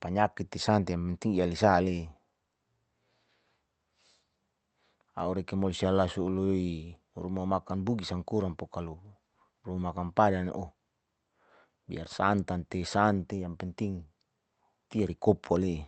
panyakit santi yang penting ialisa ale a'u reki mosiala su'ului ruma makan bugis ang korang pokalo ruma makan padan ooh biar santan te sante yang penting tiare kopo ale.